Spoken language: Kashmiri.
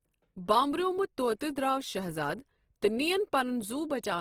بانٛبریومٗت طوطہ دراو شہزاد تہٕ نِین پنُن زُو بَچاونہٕ